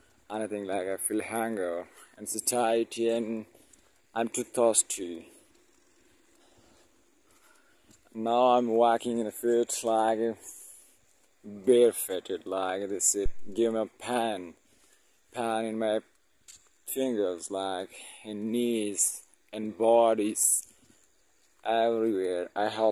anything like I feel hunger and satiety and I'm too thirsty. Now I'm walking in the field like barefooted, like they say, give me a pen pain in my fingers, like in knees and bodies, everywhere. I have